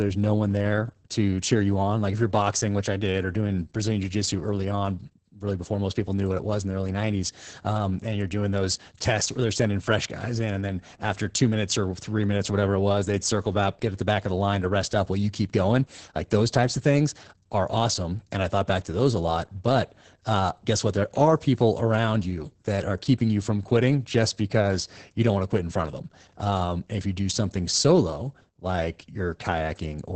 there's no one there to cheer you on. Like if you're boxing, which I did, or doing Brazilian Jiu Jitsu early on, really before most people knew what it was in the early 90s. Um, and you're doing those tests where they're sending fresh guys in. And then after two minutes or three minutes or whatever it was, they'd circle back, get at the back of the line to rest up while you keep going. Like those types of things are awesome. And I thought back to those a lot. But uh, guess what? There are people around you that are keeping you from quitting just because you don't want to quit in front of them. Um, if you do something solo, like you're kayaking